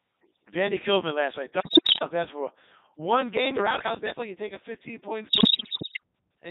Vandy killed me last night. Done for college basketball. One game, you're out of college basketball. You take a 15 point fave, and